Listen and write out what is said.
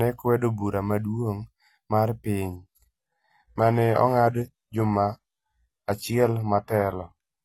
nokwedo Bura Maduong ' mar Piny, ma ne ong'ad juma achiel motelo.